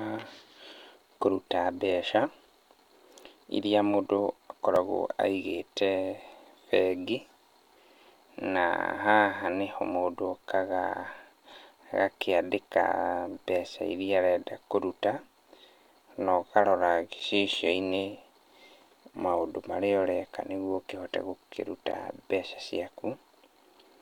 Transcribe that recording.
kũruta mbeca iria mũndũ akoragwo aigĩte bengi. Na haha nĩho mũndũ okaga agakĩandĩka mbeca iria arenda kũruta na ũkarora gicicio-inĩ maũndũ marĩ ũreka nĩguo ũkihote gũkĩruta mbeca ciaku.